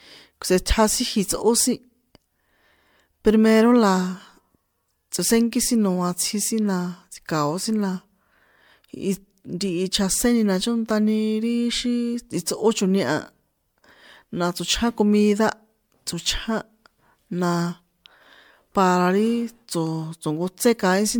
setji sin jitsꞌó sin, primero la- a. tsotsénkí sin noa tsji sin na tsji̱ka̱o sin na, its ntihi chjaséni na chónṭani ri xí itsꞌó choni a, na tsochján comida, tsochjá, na para ri tso̱ tso̱nkotsé kaín sin